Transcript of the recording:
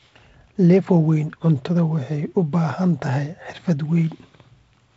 Levo weyn, cuntadu waxay u baahan tahay xirfado gaar ah.